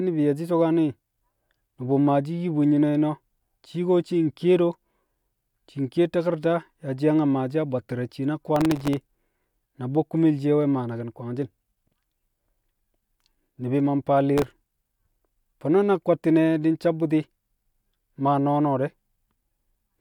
ni̱bi̱ ye̱shi̱ so̱kane̱ nu̱bu̱ maashi̱ nyi bu nyi̱ne̱ nyi̱ne̱ o̱, shii ko̱ shii ke̱e̱di̱ o̱, shii kiye ntaki̱rta yaa shii yang maa shi̱ a bwatti̱re̱ shii na kwaan ne̱ shiye, na bokkumel shiye we̱ maa naki̱n kwangshi̱n di̱, ni̱bi̱ ma mfaa li̱i̱r. Fo̱no̱ na kwatti̱ne̱ di̱ nsabbu̱ti̱ maa no̱o̱de̱